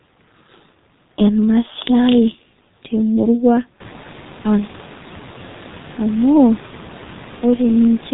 enasia temurua ang amu ore nche